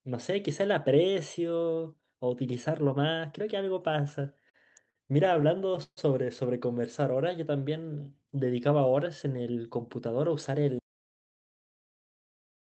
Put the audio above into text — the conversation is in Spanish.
no sé, quizá el aprecio o utilizarlo más. Creo que algo pasa. Mira, hablando sobre, sobre conversar horas, yo también dedicaba horas en el computador a usar el,